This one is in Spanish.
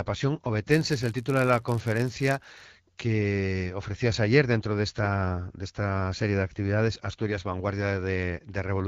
pasión obetense es el título de la conferencia que ofrecías ayer dentro de esta, de esta serie de actividades Asturias Vanguardia de,